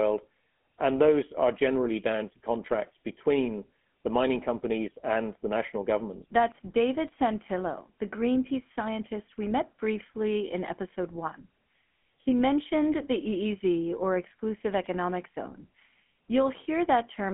world. And those are generally down to contracts between the mining companies and the national government. That's David Santillo, the Greenpeace scientist we met briefly in episode one. He mentioned the EEZ, or Exclusive Economic Zone. You'll hear that term